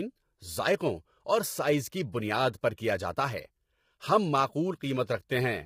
ذائقوں اور سائز کی بنیاد پر کیا جاتا ہے۔ ہم معقول قیمت رکھتے ہیں